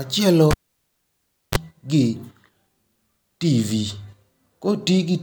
Machielo gi TV, koti gi